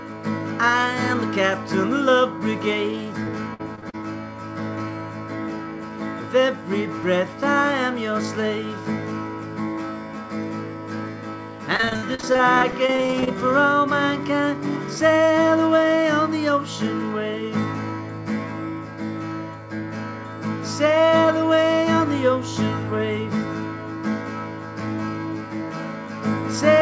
I am the captain of the love brigade. With every breath I am your slave. And this I gave for all mankind, sail the ocean waves,